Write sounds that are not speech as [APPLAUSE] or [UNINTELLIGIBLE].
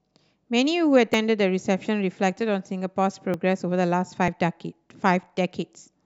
many who attended the reception reflected on Singapore's progress over the last five [UNINTELLIGIBLE] five decades